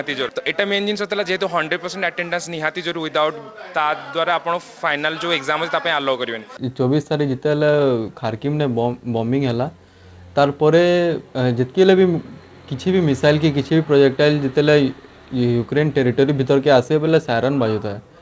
जोर तो यहाँ मेन जिन था जेहतु हंड्रेड परसेंट आटेडान्स निहाती जोर विदाउट ता आप फाइनाल जो एक्जाम अच्छे आलाउ करेंगे चौबीस तारीख जिते खारकिम ने बम्बिंग है तारपर जितकी भी किसी भी मिसाइल की किसी भी प्रोजेक्टाइल जिते युक्रेन टेरिटोरी भितर के आसे बोले सायरन बाजू था